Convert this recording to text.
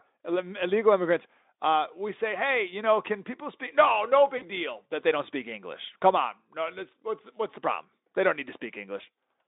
illegal immigrants, uh, we say, hey, you know, can people speak? No, no big deal that they don't speak English. Come on, no, what's what's the problem? They don't need to speak English.